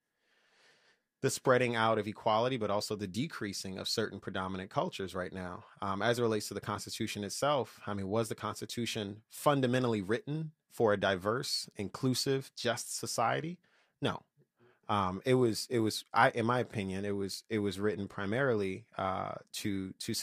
the spreading out of equality, but also the decreasing of certain predominant cultures right now. Um, as it relates to the Constitution itself, I mean, was the Constitution fundamentally written for a diverse, inclusive, just society? No. Um, it was it was I in my opinion it was it was written primarily uh, to to